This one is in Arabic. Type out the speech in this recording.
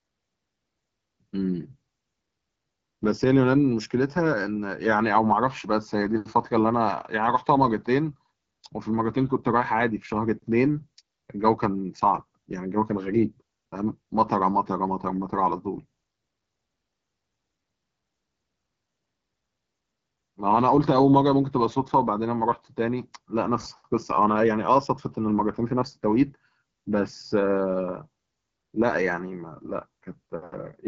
امم بس هي اليونان مشكلتها ان يعني او ما اعرفش بس هي دي الفترة اللي انا يعني رحتها مرتين وفي المرتين كنت رايح عادي في شهر اتنين الجو كان صعب يعني الجو كان غريب فاهم مطرة مطرة مطرة مطرة على طول ما هو انا قلت اول مره ممكن تبقى صدفه وبعدين لما رحت تاني لا نفس القصه انا يعني اه صدفه ان المرتين في نفس التوقيت بس آه لا يعني ما لا كانت آه